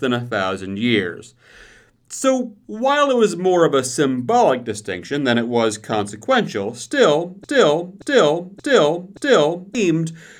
than a thousand years. So, while it was more of a symbolic distinction than it was consequential, still, teemed